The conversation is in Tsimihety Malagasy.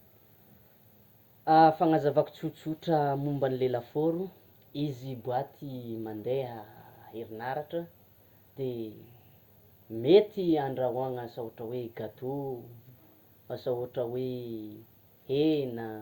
Fanazavako tsotsotra momba anle lafaoro izy boîte mandeha herinaratra dia mety handrahoana asa ohatra hoe gâteau, asa ohatra hoe hena,